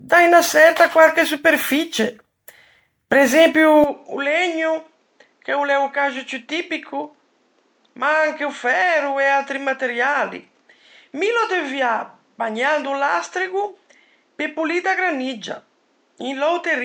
da unna çerta quarche superficie, presempio o legno, che o l'é o caxo ciù tipico, ma anche o færo e atri materiali. Mi l'ò deuviâ, bangando o lastrego, pe polî da graniggia. Un lou